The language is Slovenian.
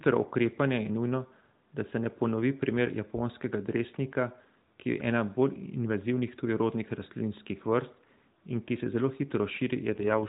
Hitro ukrepanje je nujno, da se ne ponovi primer japonskega dresnika, ki je ena bolj invazivnih tujerodnih rastlinskih vrst in ki se zelo hitro širi, je dejal